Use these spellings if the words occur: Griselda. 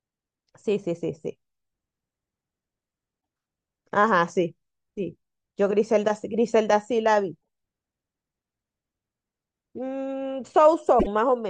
sí, sí, sí, sí. Ajá, sí, sí. Yo Griselda, Griselda sí la vi. Mm, so, so, más o